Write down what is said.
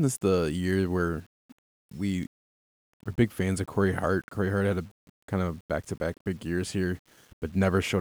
this the year where we were big fans of Corey Hart. Corey Hart had a kind of back to back big years here, but never showed